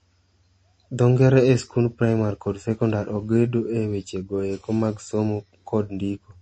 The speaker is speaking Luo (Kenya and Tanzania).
Dho ngere e skund parimar kod sekondar ogedo e weche goeko mag somomkod ndiko.